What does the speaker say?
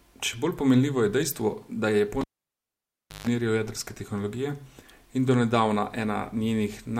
Še bolj pomenljivo je dejstvo, da je Japonska pionirjev jedrske tehnologije in do nedavna ena njenih